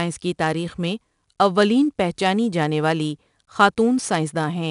Science کی تاریخ میں اوّلین پہچانی جانے والی خاتون سائنس داں ہیں ۔